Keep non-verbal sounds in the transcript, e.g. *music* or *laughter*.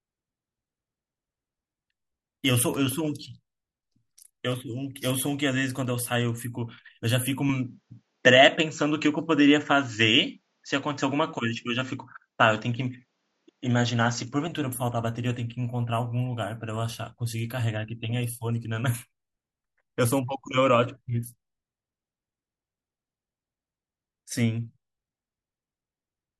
Eu sou, eu sou um. Eu sou um, eu sou um que às vezes quando eu saio eu fico, eu já fico pré-pensando o que eu poderia fazer se acontecer alguma coisa. Tipo, eu já fico, tá, eu tenho que imaginar se porventura faltar bateria, eu tenho que encontrar algum lugar para eu achar, conseguir carregar que tem iPhone, que não, *laughs* Eu sou um pouco neurótico com isso. Sim,